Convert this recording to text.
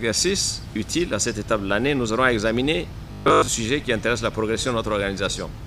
exercice, utile à cette étape de l'année, nous aurons à examiner d'autres sujets qui intéressent la progression de notre organisation.